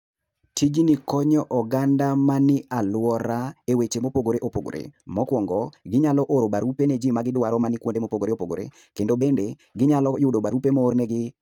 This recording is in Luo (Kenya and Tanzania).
Tijni konyo oganda mani aluora eweche mopogore opogore. Mokuongo, ginyalo oro barupe niji magidwaro manikuonde mopogore nopogore. Kende bende, ginyalo yudo barupe moor negi